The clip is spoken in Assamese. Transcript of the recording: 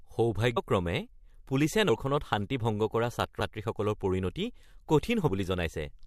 সৌভাগ্যক্ৰমে, পুলিচে নগৰখনত শান্তি ভংগ কৰা ছাত্ৰ-ছাত্ৰীসকলৰ পৰিণতি কঠিন বুলি জনাইছে।